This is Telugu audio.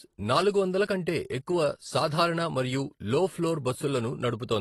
నాలుగు వందలు కంటే ఎక్కువ సాధారణ మరియు లో ఫ్లోర్ బస్సులను నడుపుతోంది.